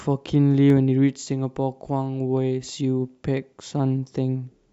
For Kinley when YOU REACH Singapore Kwong Wai Siew Peck San Theng